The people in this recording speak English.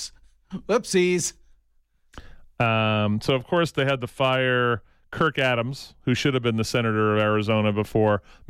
Whoopsies. Um, so, of course, they had the fire Kirk Adams, who should have been the senator of Arizona before